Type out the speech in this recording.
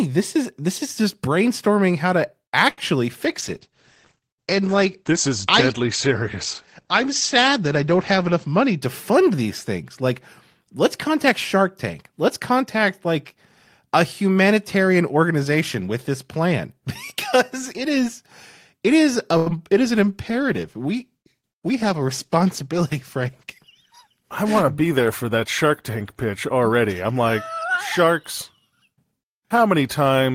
This is this is just brainstorming how to actually fix it. And like this is deadly I, serious. I'm sad that I don't have enough money to fund these things. Like let's contact Shark Tank. Let's contact like a humanitarian organization with this plan because it is it is a it is an imperative. We we have a responsibility, Frank, I want to be there for that Shark Tank pitch already. I'm like, sharks, how many times